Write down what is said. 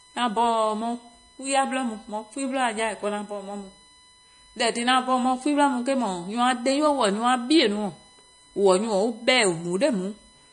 'An 'bhorn 'on 'ye 'kwi 'bli mu, 'de 'kwi 'bli-a 'yor-eh 'de :an 'bhorn 'on 'ye mu, eh :eh :korn-a dhih 'de 'an 'bhorn 'on 'ye-a 'kwi 'bli mu eh-: 'dhun nyor+-a 'de-di boi'-: nyor+-a 'bei-:, :on :ne nyor+ 'beh-dih-a :on mu-a 'de nao',